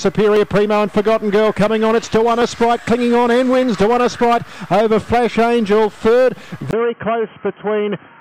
Superior Primo and Forgotten Girl coming on. It's Duana Sprite clinging on and wins. Duana Sprite over Flash Angel. Third, very close between